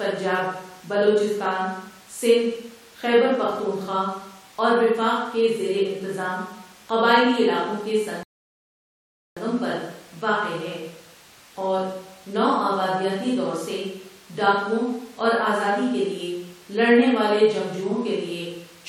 پنجاب، بلوچستان، سندھ، خیبر پختونخوا اور وفاق کے زیر انتظام قبائلی علاقوں کے سنگم پر واقع ہے اور نوآبادیاتی دور سے ڈاکوؤں اور آزادی کے لیے لڑنے والے جنگجوؤں کے لیے